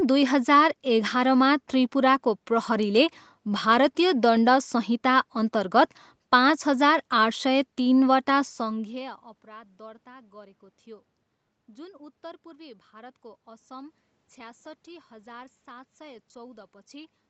दुई हजार एघारमा त्रिपुराको प्रहरीले भारतीय दण्ड संहिताअन्तर्गत पाँच हजार आठ सय तिनवटा संज्ञेय अपराध दर्ता गरेको थियो, जुन उत्तर पूर्वी भारतको असम, छ्यासट्ठी हजार सात सय चौधपछि